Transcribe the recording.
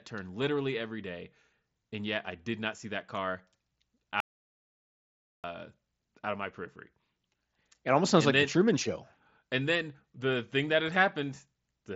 turn literally every day. And yet I did not see that car out uh, out of my periphery. It almost sounds and like then, the Truman Show. And then the thing that had happened,